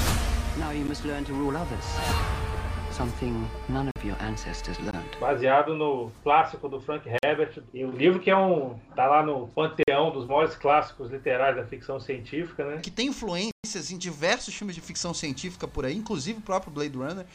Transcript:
Now you must learn to rule others. Something none of your ancestors learned. Baseado no clássico do Frank Herbert, e o um livro que é um tá lá no panteão dos maiores clássicos literários da ficção científica, né? Que tem influências em diversos filmes de ficção científica por aí, inclusive o próprio Blade Runner,